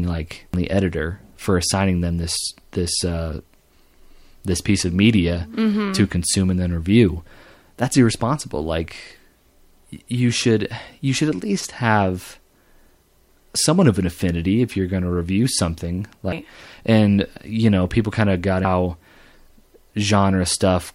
like, the editor for assigning them this this uh, this piece of media mm-hmm. to consume and then review." that's irresponsible. Like you should you should at least have somewhat of an affinity if you're going to review something like right and you know people kind of got how genre stuff